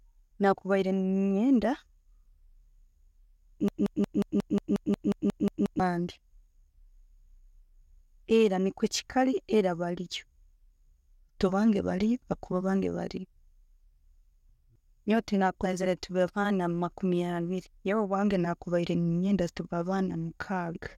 nakubaire nenyenda bange, era nikwo chikali, era baliyo. Abato bange baliyo, abakuru bange baliyo. Nyowe tindakwenzere tube abana makumi abiiri, abaana bange nakubaire neyenda tube abana mukaaga.